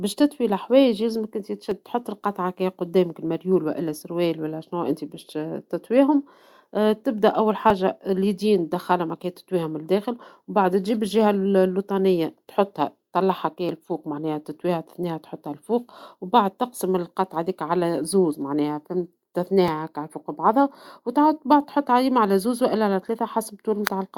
باش تطوي لحوايج ، يلزمك أنتي تحط القطعة كان قدامك مريول والا سروال والا شنوا انت باش تطويهم ، تبدى أول حاجة اليدين تدخلهم هكا تطويهم الداخل ، وبعدها تجيب الجهة لوطانية تحطها تطلعها كان الفوق معناها تطويها وتثنيها تحطها الفوق ، وبعد تقسم القطعة ذيكا على زوج معناها فهمت وتثنيها فوق بعضها ، وتعاو تحطها من بعد اما على زوج أو ثلاثة حسب القطعة